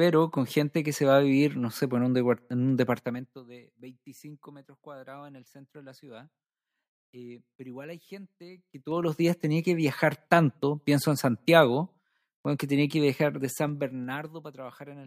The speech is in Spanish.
severo con gente que se va a vivir, no sé, en, un departamento de 25 metros cuadrados en el centro de la ciudad. Eh, pero igual hay gente que todos los días tenía que viajar tanto, pienso en Santiago, que tenía que viajar de San Bernardo para trabajar en el